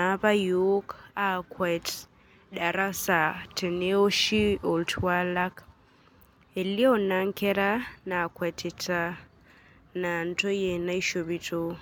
apa yiok akwet darasa teneoshi oltualak elio na inkera nakwetita a ntoyie naishopito